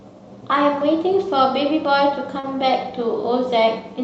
I am waiting for Babyboy to come back to OSAC